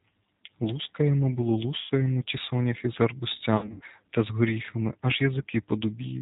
Лускаємо було, лускаємо ті соняхи з гарбузцями та з горіхами, аж язики подубіють.